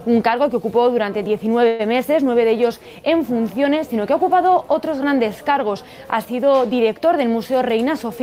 un cargo que ocupó durante 19 meses, nueve de ellos en funciones, sino que ha ocupado otros grandes cargos. Ha sido director del Museo Reina Sofía